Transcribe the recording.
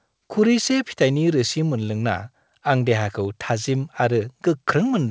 खुरैसे फिथाइनि रोसि मोनलोंना आं देहाखौ थाजिम आरो गोख्रों